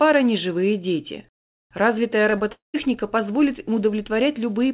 пара, ни живые дети. Развитая робототехника позволит им удовлетворять любые